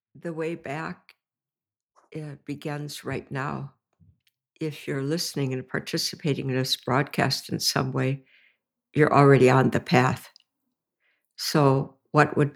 the way back it begins right now. If you're listening and participating in this broadcast in some way, you're already on the path. So, what would